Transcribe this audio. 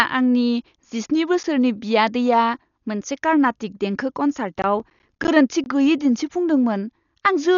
आंनि जिस्नि बोसोरनि बियादैआ मोनसे कार्नाटिक देंखो कन्सार्टआव गोरोन्थिगैयै दिन्थिफुंदोंमोन, आं